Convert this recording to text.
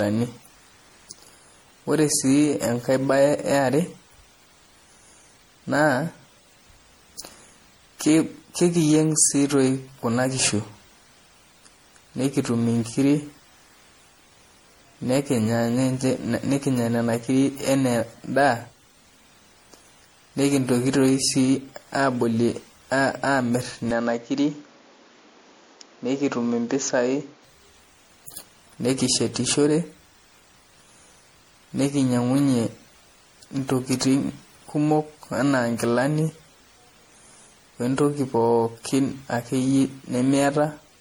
Ore sii enkae bae yare naa ekiyueng nkishu nikinya nkiri anaa endaa nikimirr kuna kiri niknyang'unye nkilani, nikishetishore,